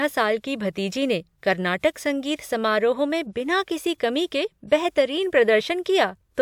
साल की भतीजी ने कर्नाटक संगीत समारोह में बिना किसी कमी के बेहतरीन प्रदर्शन किया